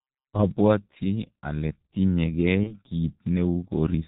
oabwoti ale tinyegei kiit neuu koristo